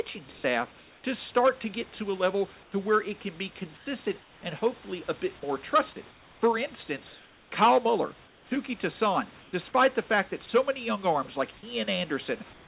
pitching staff to start to get to a level to where it can be consistent and hopefully a bit more trusted. For instance, Kyle Muller, Touki Toussaint, despite the fact that so many young arms like Ian Anderson,